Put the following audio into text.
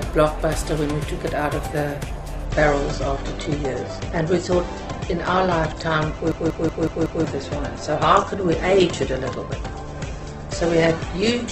blockbuster when we took it out of the barrels after two years. And we thought, in our lifetime, we this wine. So how could we age it a little bit? So we had huge